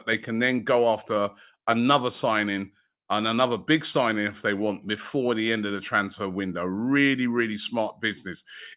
they can then go after another signing and another big signing if they want before the end of the transfer window. Really, really smart business.